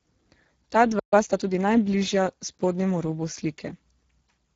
Ta dva sta tudi najbližja spodnjemu robu slike.